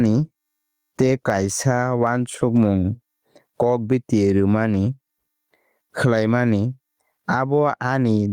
tei kaisa wansukmung kokbiti rwmani khlaimani abo ani